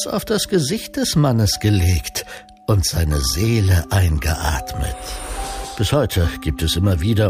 auf das Gesicht des Mannes gelegt, und seine Seele eingeatmet. Bis heute gibt es immer wieder